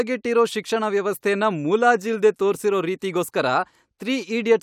ಹದಗೆಟ್ಟಿರೋ ಶಿಕ್ಷಣ ವ್ಯವಸ್ಥೆನ ಮುಲಾಜಿಲ್ದೇ ತೋರ್ಸಿರೋ ರೀತಿಗೋಸ್ಕರ, ತ್ರೀ ಈಡಿಯಟ್ಸ್,